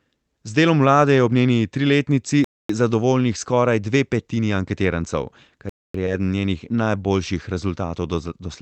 Z delom vlade je ob njeni triletnici zadovoljnih skoraj dve petini anketirancev, kar je eden njenih najboljših rezultatov